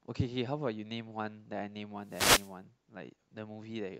okay okay how about you name one then I name one then I name one like the movie that you